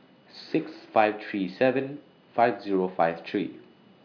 six five three seven five Zero five three